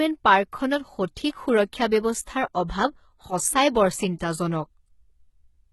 পাৰ্কখনত সঠিক সুৰক্ষা ব্যৱস্থাৰ অভাৱ সঁচাই বৰ চিন্তাজনক।